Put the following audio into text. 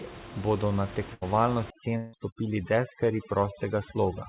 bodo na tekmovalno sceno stopili deskarji prostega sloga.